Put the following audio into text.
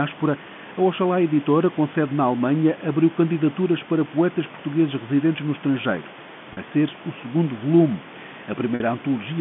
diáspora. A Oxalá Editora, com sede na Alemanha, abriu candidaturas para poetas portugueses residentes no estrangeiro. Vai ser o segundo volume. A primeira antologia